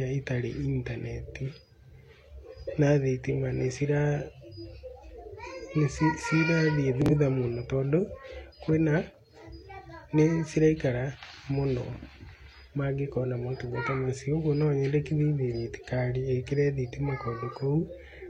itarĩ intaneti na thitima nĩ cirathiĩ cirathiĩ thutha mũno, tondũ kwĩna, nĩ ciraikara mũno mangĩkona maũtungata macio. Oguo no nyendekithie thirikari ĩkĩre thitima kũndũ kũu